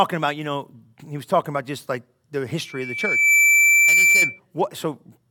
talking about, you know, he was talking about just like the history of the church, and he said, "What?" So